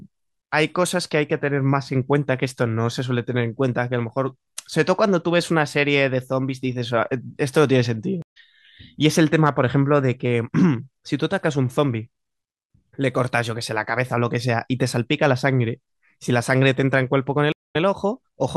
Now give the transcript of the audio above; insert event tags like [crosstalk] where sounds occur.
hay cosas que hay que tener más en cuenta que esto no se suele tener en cuenta, que a lo mejor, sobre todo cuando tú ves una serie de zombies, dices, "Ah, eh, esto no tiene sentido. Y es el tema, por ejemplo, de que [clears throat] si tú atacas un zombie, le cortas, yo que sé, la cabeza o lo que sea, y te salpica la sangre. Si la sangre te entra en cuerpo con el ojo, ojo